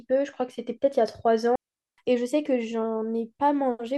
peu. Je crois que c'était peut-être il y a trois ans. Et je sais que j'en ai pas mangé